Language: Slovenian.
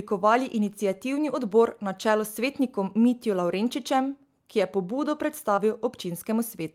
oblikovali iniciativni odbor na čelu s svetnikom Mitjo Lavrenčičem, ki je pobudo predstavil občinskemu svetu.